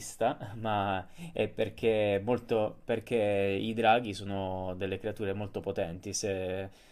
ma è perché, molto, perché i draghi sono delle creature molto potenti. Se,